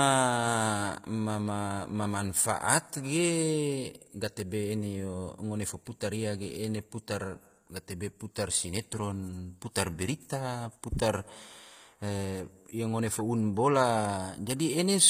ma manfaat ge, gatebe ene yo ngone fo putar ia ge ene yo putar sinetron, putar berita, putar ge ngone fo uni bola, dadi ene